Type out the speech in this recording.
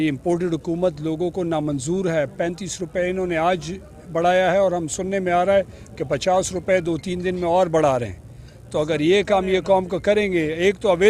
ये इम्पोर्टेड हुकूमत लोगों को नामंजूर है पैंतीस रुपये इन्होंने आज बढ़ाया है और हम सुनने में आ रहा है कि पचास रुपये दो तीन दिन में और बढ़ा रहे हैं तो अगर ये काम ये कॉम को करेंगे एक तो